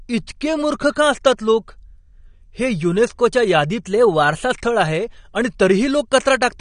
इतके मूर्ख का असतात लोक? हे युनेस्कोच्या यादीतले वारसा स्थळ आहे आणि तरीही लोक कचरा टाकतात